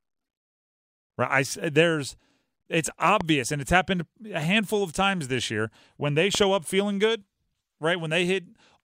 Right? I, there's it's obvious, and it's happened a handful of times this year when they show up feeling good, right? When they hit